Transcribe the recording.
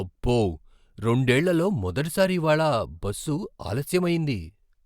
అబ్బో, రెండేళ్లలో మొదటిసారి ఇవాళ్ళ బస్సు ఆలస్యమయ్యింది.